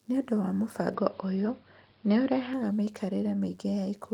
Nĩ ũndũ wa mũbango ũyũ, nĩ ũrehaga mĩikarĩre mĩingĩ ya